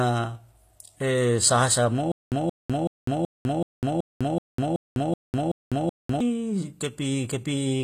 e sahasa mo'o sitepi kepi